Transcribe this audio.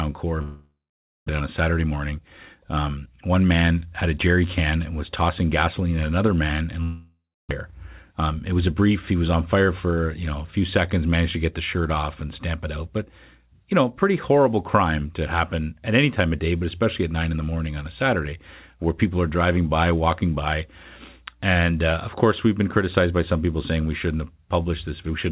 core in on a Saturday morning. Um, one man had a jerry can and was tossing gasoline at another man and fire. Um, it was a brief. He was on fire for you know a few seconds, managed to get the shirt off and stamp it out. But you know, pretty horrible crime to happen at any time of day, but especially at nine in the morning on a Saturday, where people are driving by, walking by. And uh, of course, we've been criticized by some people saying we shouldn't have published this, we shouldn't